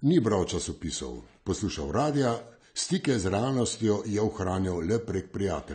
Ni bral časopisov, poslušal radia, stike z realnostjo je ohranjal le prek prijateljev.